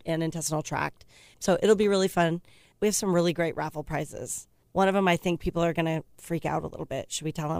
and intestinal tract. So it'll be really fun. We have some really great raffle prizes. One of them, I think people are going to freak out a little bit. Should we tell